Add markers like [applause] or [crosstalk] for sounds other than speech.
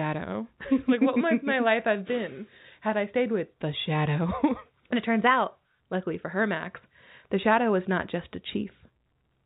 shadow. [laughs] like, what might my life have been had I stayed with the shadow? [laughs] and it turns out, luckily for her, Max, the shadow was not just a chief.